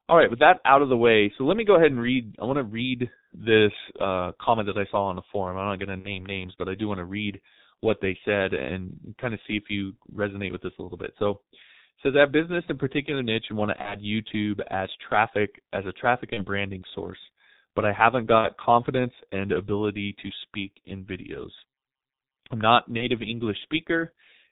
All right, with that out of the way, so let me go ahead and read. I want to read this uh, comment that I saw on the forum. I'm not going to name names, but I do want to read what they said and kind of see if you resonate with this a little bit. So says I have business in a particular niche and want to add YouTube as traffic as a traffic branding source, but I haven't got confidence and ability to speak in videos. I'm not native English speaker,